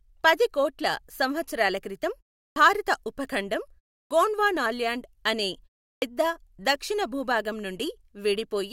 పది కోట్ల సంవత్సరాల క్రితం, భారత ఉపఖండం గోండ్వానాల్యాండ్ అనే పెద్ద, దక్షిణ భూభాగం నుండి విడిపోయి